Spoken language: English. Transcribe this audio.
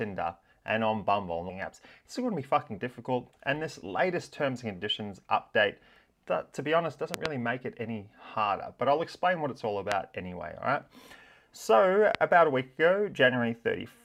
Tinder and on Bumble and apps. It's still going to be fucking difficult, and this latest terms and conditions update to be honest, doesn't really make it any harder. But I'll explain what it's all about anyway, alright? So, about a week ago, January